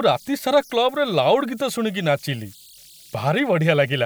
ରାତି ସାରା କ୍ଲବ୍‌ରେ ଲାଉଡ୍ ଗୀତ ଶୁଣିକି ନାଚିଲି । ଭାରି ବଢ଼ିଆ ଲାଗିଲା